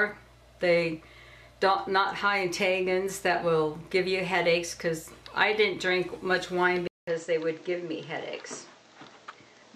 They don't not high in tannins that will give you headaches because I didn't drink much wine because they would give me headaches.